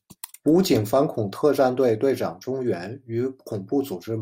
武警反恐特战队队长钟原与恐怖组织